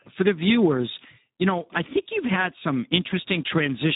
For the viewers, you know, I think you've had some interesting transitions,